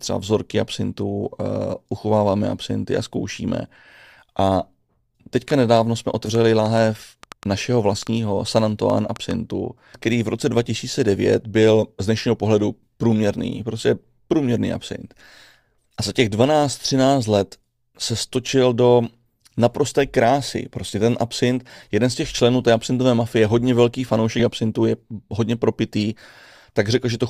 třeba vzorky absintu, uh, eh, uchováváme absinty a zkoušíme. A teďka nedávno jsme otevřeli láhev našeho vlastního San Antoine absintu, který v roce 2009 byl z dnešního pohledu průměrný, prostě průměrný absint. A za těch 12-13 let se stočil do naprosté krásy. Prostě ten absint, jeden z těch členů té absintové mafie, hodně velký fanoušek absintu, je hodně propitý, tak řekl, že to